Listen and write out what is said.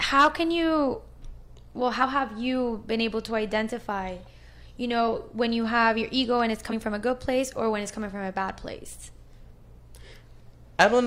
how can you, well, how have you been able to identify, you know, when you have your ego and it's coming from a good place or when it's coming from a bad place? I don't